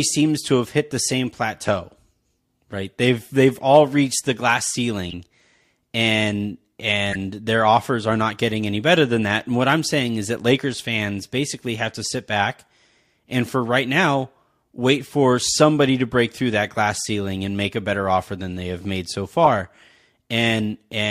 seems to have hit the same plateau. Right? They've they've all reached the glass ceiling and and their offers are not getting any better than that. And what I'm saying is that Lakers fans basically have to sit back and for right now wait for somebody to break through that glass ceiling and make a better offer than they have made so far. And